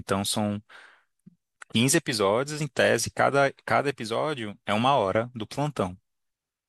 Então são 15 episódios, em tese, cada, cada episódio é uma hora do plantão.